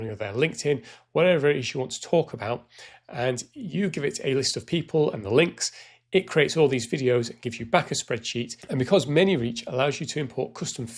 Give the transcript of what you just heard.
of their LinkedIn, whatever it is you want to talk about, and you give it a list of people and the links. It creates all these videos and gives you back a spreadsheet. And because ManyReach allows you to import custom